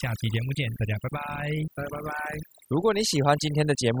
下期节目见，大家拜拜，大家拜拜。如果你喜欢今天的节目